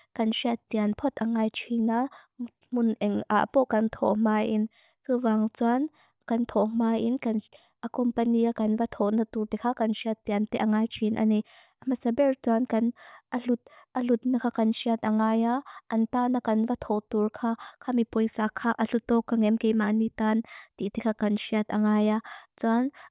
kan siat dian pot angay china mun eng apo kan thoh maen. Suvang tsuan, kan thoh maen, kan akumpanea kan vato natur teka kan siat dian te angay china ni. Masaber tsuan, kan alut, alut naka kan siat angaya, anta na kan vato dur ka, kamipoisa ka aluto kangem ke maanitan te teka kan siat angaya. Tsuan,